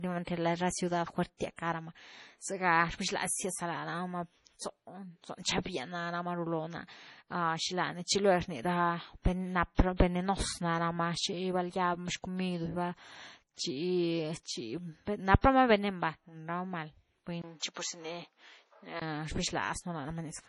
ni va, einty lad ra ciudad fuertias kcá rama, zega rbizlázias’a lá rama, zóh, nxabias ná rama rluloo na, xila ni chi lueg rni ra, nap ra venenos ná rama chi val gyab ma lo xcomidu val, chi-chi rap ra’ma venen va, noma buny chi purzy ni rbix laz nú la’ra ma rnie zacka.